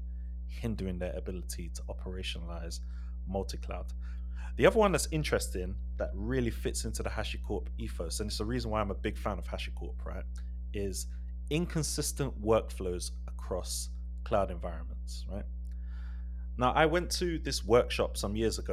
hindering their ability to operationalize multi-cloud. The other one that's interesting that really fits into the HashiCorp ethos, and it's the reason why I'm a big fan of HashiCorp, right, is inconsistent workflows across cloud environments, right? Now, I went to this workshop some years ago,